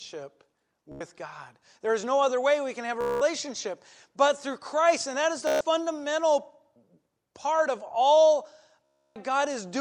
with God. There is no other way we can have a relationship but through Christ, and that is the fundamental part of all that God is